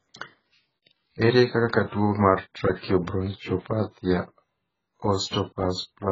ere kaka tuo mar trakiobronchopathia osteoplastika